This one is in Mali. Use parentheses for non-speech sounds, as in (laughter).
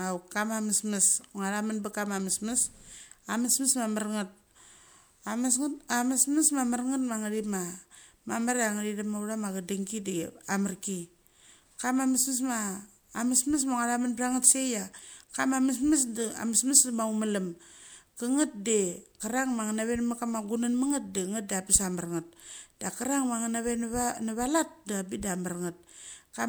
Auk kama mesmes, ngua thamen bak kama mesmes, amesmes mamar ngat (unintelligible) amesmes mamar ngat ma nge chi ma mamar chia nge chi chap autha chedengi de amarki. Kama mesmes ma amesmes ma ngua thamon bacha ngat se chia, kama mesmes de amesmes maumelam cha ngat de che rang ma nge nave namat kama gunanmangat de ngat da ngebes sia amer ngat. Dak kerang ma nge nave kama aat da abik da mer ngat. Kama